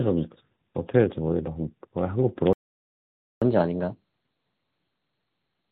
어떻게 될지 모르겠다. 거의 한국 브론즈 아닌가?